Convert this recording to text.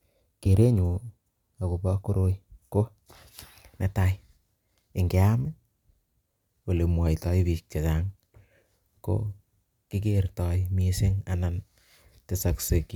Kerenyun akobo koroi ko netai ingeyam olemwatae bik chekayam ko kiketae mising anan tesakse